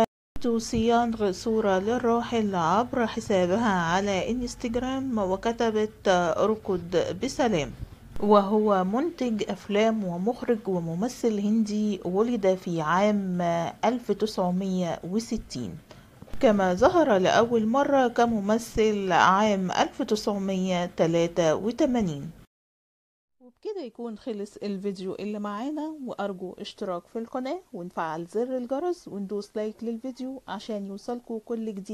سيانغ صورة للراحل عبر حسابها على انستجرام وكتبت ارقد بسلام وهو منتج أفلام ومخرج وممثل هندي ولد في عام 1960 كما ظهر لأول مرة كممثل عام 1983 وبكده يكون خلص الفيديو اللي معانا وأرجو اشتراك في القناة ونفعل زر الجرس وندوس لايك للفيديو عشان يوصلكوا كل جديد